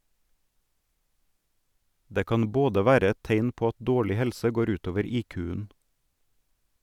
Det kan både være et tegn på at dårlig helse går utover IQ-en.